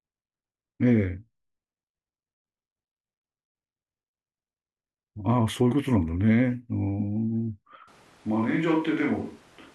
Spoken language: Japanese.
え、ええ。ああ、そういうことなんだね。うーん。マネージャーってでも、